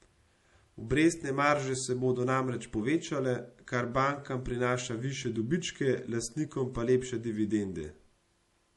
Obrestne marže se bodo namreč povečale, kar bankam prinaša višje dobičke, lastnikom pa lepše dividende.